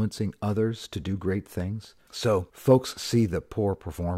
others to do great things. So, folks see the poor performer,